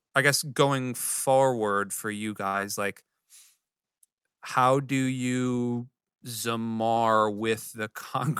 I guess going forward for you guys, like how do you zamar with the